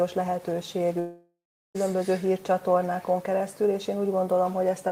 lehetőségük különböző hírcsatornákon keresztül, és én úgy gondolom, hogy ezt a